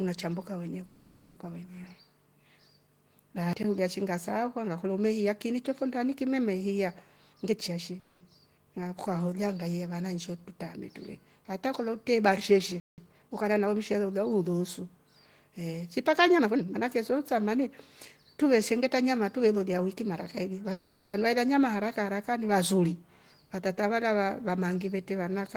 unachanduka wenyewe kwa wenyewe na watehehuga chinga saoko nakolomehia kinicho fo ndani kimemehia ngechia shi na ukwahoja ngahia maana nshetuta mekiwe. hata koloutie barsheshe ukagan na usho we ugalu woloso ehh si mpaka nyama voni maana ake zoutwa nane tuwe sengeta nyama tuh welolya hueki mara kaili walalia nyama harakaharaka ni wazuri hatatavala wamengevetea wanakala